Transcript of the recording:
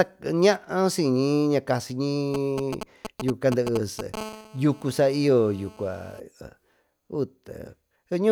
nasaa ñaa siyñi ña casiñi cayoceri yucu sa y yo yucua uta